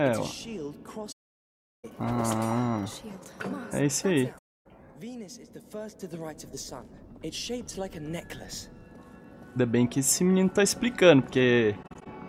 É, ó. Ah, é esse aí. Venus is the first to the right of the sun. It's shaped like a necklace. Ainda bem que esse menino tá explicando, porque